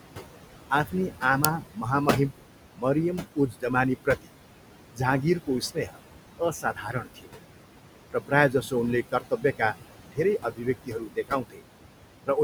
आफ्नी आमा महामहिम मरियम उज जमानीप्रति जहाँगिरको स्नेह असाधारण थियो, र प्रायःजसो उनले कर्तव्यका धेरै अभिव्यक्तिहरू देखाउँथे र